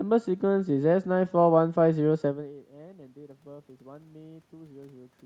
number sequence is S nine four one five zero seven eight N and date of birth is one May two zero zero